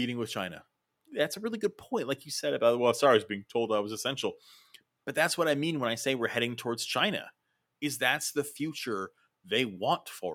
with China. That's a really good point, like you said about well, sorry, I was being told I was essential, but that's what I mean when I say we're heading towards China is that's the future they want for